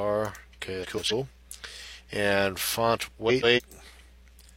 are. Okay, that's cool. And font weight,